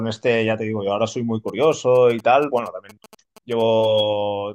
este, ya te digo, yo ahora soy muy curioso y tal. Bueno, también llevo